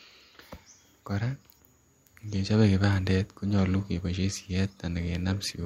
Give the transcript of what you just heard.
koraa nge chobe kibandet ko nyolu koboishen siet anan kenam